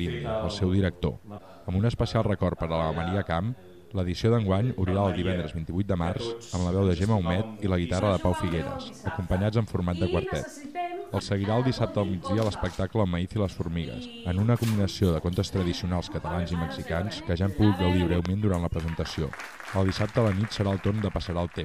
Línia, el seu director. Amb un especial record per a la Maria Camp, l'edició d'enguany obrirà el divendres 28 de març amb la veu de Gemma Homet i la guitarra de Pau Figueres, acompanyats en format de quartet. El seguirà el dissabte al migdia l'espectacle El i les formigues, en una combinació de contes tradicionals catalans i mexicans que ja han pogut gaudir breument durant la presentació. El dissabte a la nit serà el torn de Passarà el